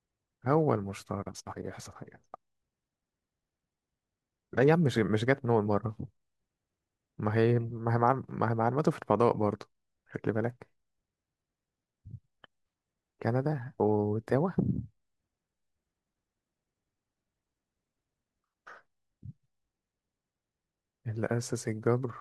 هو المشتري صحيح صحيح لا يا عم مش مش جت من أول مرة ما هي ما هي معلو- ما هي معلوماته في الفضاء برضه خلي بالك كندا وتاوا اللي أسس الجبر